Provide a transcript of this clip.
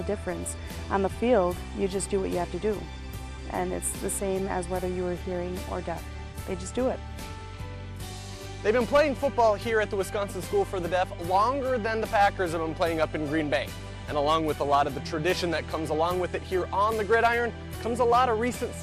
difference. On the field, you just do what you have to do. And it's the same as whether you are hearing or deaf. They just do it. They've been playing football here at the Wisconsin School for the Deaf longer than the Packers have been playing up in Green Bay. And along with a lot of the tradition that comes along with it here on the gridiron comes a lot of recent